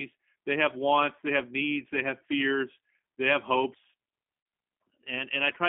they have wants, they have needs, they have fears, they have hopes. And and I try